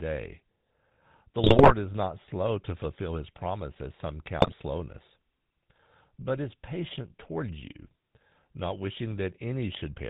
day. The Lord is not slow to fulfill his promise, as some count slowness, but is patient towards you, not wishing that any should